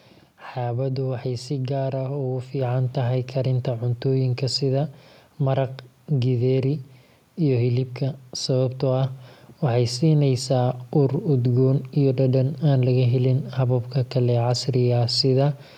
Xaabadu waxay si gaar ah ugu fiican tahay karinta cuntooyinka sida maraq, githeri, iyo hilibka, sababtoo ah waxay siinaysaa ur udgoon iyo dhadhan aan laga helin hababka kale ee casriga ah sida